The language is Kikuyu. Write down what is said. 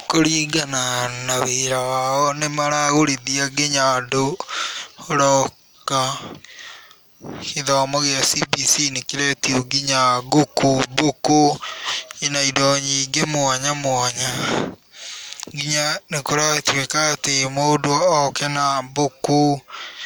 kũringana wĩra wao nĩ maragũrithia nginya andũ locker. Gĩthomo gĩa CBC nĩ kĩretia nginya ngũkũ, bũkũ na indo nyingĩ mwanya mwanya nginya nĩ kũratuĩka atĩ mũndũ oke na bũkũ, ngũkũ,